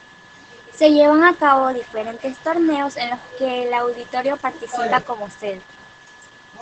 Se llevan a cabo diferentes torneos en los que el auditorio participa como sede.